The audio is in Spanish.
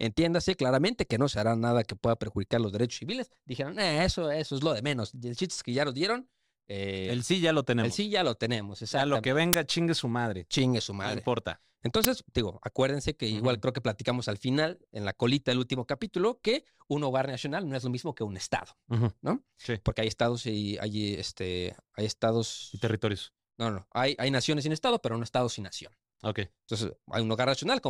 Entiéndase claramente que no se hará nada que pueda perjudicar los derechos civiles. Dijeron, eh, eso, eso es lo de menos. El chistes que ya nos dieron, eh, el sí ya lo tenemos. El sí ya lo tenemos. exacto. A lo que venga, chingue su madre. Chingue su madre. No importa. Entonces, digo, acuérdense que igual creo que platicamos al final, en la colita del último capítulo, que un hogar nacional no es lo mismo que un estado, ¿no? Sí. Porque hay estados y hay, este, hay estados. Y territorios. No, no. Hay, hay naciones sin estado, pero no estado sin nación. Ok. Entonces, hay un hogar nacional